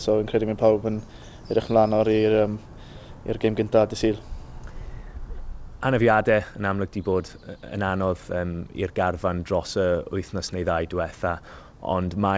so yn credu mewn pawb yn edrych ymlaen nawr i'r um, game gyntaf di syl. Anafiadau yn amlwg di bod yn anodd um, i'r garfan dros y wythnos neu ddau diwetha ond